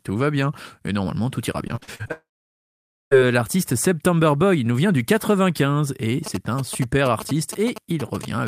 tout va bien. Et normalement, tout ira bien. euh, l'artiste September Boy. Il nous vient du 95 et c'est un super artiste. Et il revient avec un